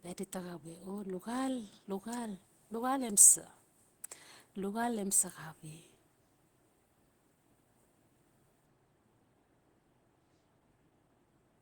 Bia di ta xaa we o luxaal! Luxaal! Luxal em sa? Luxaal em saxawe?